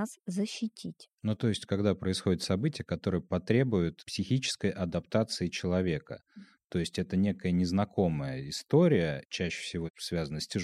защитить. Ну, то есть, когда происходит событие, которое потребует психической адаптации человека. То есть это некая незнакомая история, чаще всего связана с